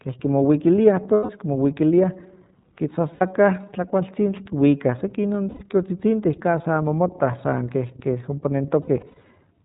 keh kimowikiliah pues, kimowikiliah, kisasakah tlakualtzintli kiwikah, seki inon tzikiotzitzintih casi amo mottah san keh- keh ompa nentoken,